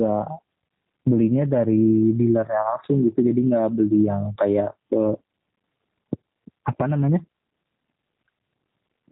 belinya dari dealernya langsung gitu. Jadi nggak beli yang kayak ke apa namanya,